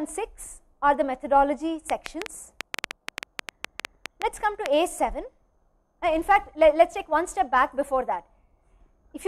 and 6 are the methodology sections. Let's come to A7. Uh, in fact, let, us take one step back before that. If you,